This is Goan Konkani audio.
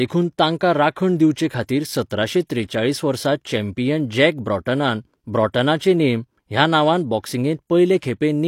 देखून तांकां राखण दिवचेखातीर सतराशे त्रेचाळीस वर्सा चॅम्पियन जॅक ब्रॉटनान, ब्रॉटनाचे नेम, ह्या नांवान बॉक्सिंगेंत पयले खेपे नेम